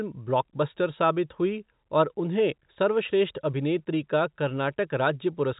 blockbuster साबित हुई और उन्हें सर्वश्रेष्ठ अभिनेत्री का कर्नाटक राज्य